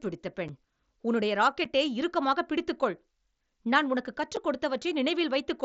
பெண். உன்னுடைய ராக்கெட்டை இறுக்கமாகப் பிடித்துக்கொள். நான் உனக்குக் கற்றுக்கொடுத்தவற்றை நினைவில் வைத்துக்கொள்.